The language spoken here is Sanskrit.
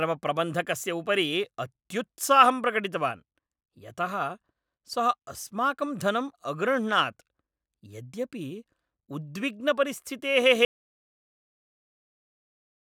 कार्यक्रमप्रबन्धकस्य उपरि अत्युत्साहं प्रकटितवान्, यतः सः अस्माकम् धनम् अगृह्णात् । यद्यपि उद्विग्नपरिस्थितेः